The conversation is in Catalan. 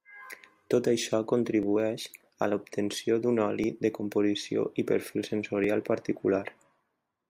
Tot això contribueix a l'obtenció d'un oli de composició i perfil sensorial particular.